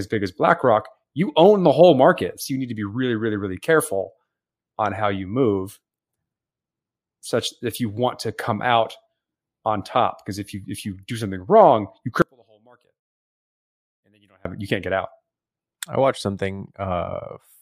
as big as BlackRock, you own the whole market. So you need to be really, really, really careful on how you move, such if you want to come out on top. Because if you if you do something wrong, you cripple the whole market. And then you don't have you can't get out. I watched something uh,